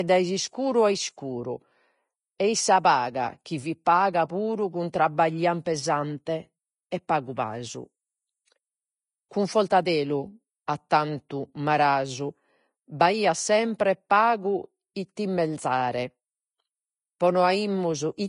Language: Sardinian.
dai s'iscuru a iscuru ei sa paga, chi fit paga puru, cun trabagliu pesante e pagu pasu. a tantu marasu b'aiat sempre pagu ite immelzare pro no aimus